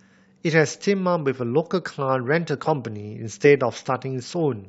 it has teamed up with a local car rental company instead of starting its own